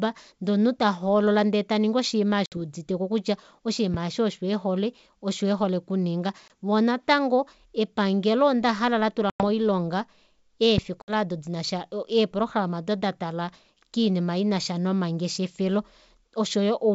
ndee omunhu tahoolola ndee taningi oshiima osho euditeko kutya oshinima osho osho ehole osho ehole okuninga voo natango epangelo ondahala latula moilonga eefikola aado dinasha eeplograma aado datala koinima inasha nomangeshefelo oshoyo